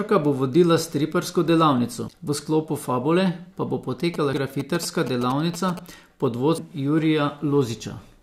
bo vodila striparsko delavnico, v sklopu Fabule pa bo potekala grafitarska delavnica pod vodstvom Jurija Lozića.